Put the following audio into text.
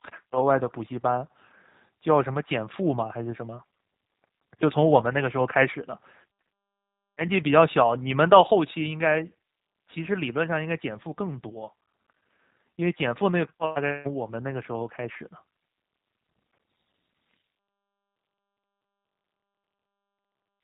开额外的补习班，叫什么减负嘛，还是什么？就从我们那个时候开始的，年纪比较小，你们到后期应该，其实理论上应该减负更多，因为减负那个大概从我们那个时候开始的。